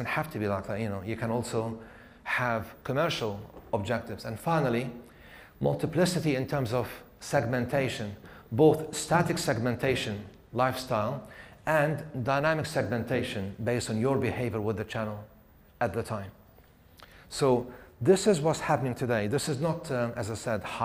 have to be like that, you know. You can also have commercial objectives. And finally, multiplicity in terms of segmentation, both static segmentation, lifestyle, and dynamic segmentation based on your behavior with the channel at the time. So this is what's happening today. This is not, um, as I said,